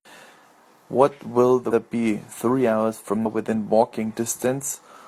What will the be three hours from within walking distance